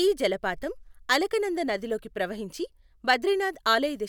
ఈ జలపాతం అలకనంద నదిలోకి ప్రవహించి, బద్రీనాథ్ ఆలయదిశగా